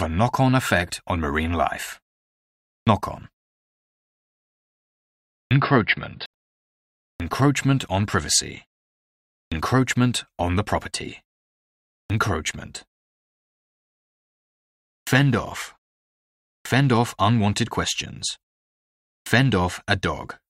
a knock on effect on marine life. Knock on. Encroachment. Encroachment on privacy. Encroachment on the property. Encroachment. Fend off. Fend off unwanted questions. Fend off a dog.